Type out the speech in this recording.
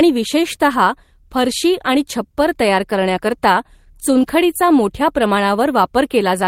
आणि विशेषतः फरशी आणि छप्पर तयार करण्याकरता चुनखडीचा मोठ्या प्रमाणावर वापर केला